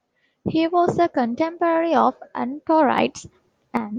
He was a contemporary of Antorides, and,